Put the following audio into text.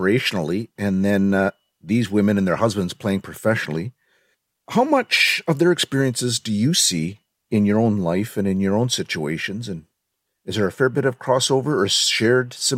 recreationally, and then uh, these women and their husbands playing professionally. How much of their experiences do you see in your own life and in your own situations? And is there a fair bit of crossover or shared